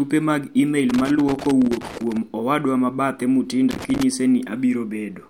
mag email maluwo kowuok kuom owadwa mabathe Mutinda kinyise ni abiro bedo